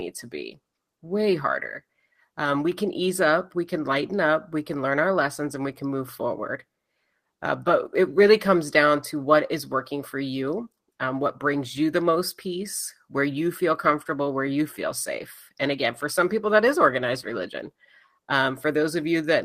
need to be, way harder. Um, we can ease up, we can lighten up, we can learn our lessons, and we can move forward. Uh, but it really comes down to what is working for you, um, what brings you the most peace, where you feel comfortable, where you feel safe. And again, for some people, that is organized religion. Um, for those of you that